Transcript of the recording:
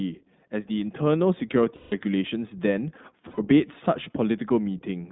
as the internal security regulations then forbade such political meetings